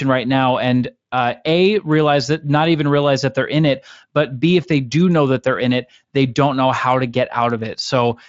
right now. And uh, A, realize that, not even realize that they're in it. But B, if they do know that they're in it, they don't know how to get out of it. So,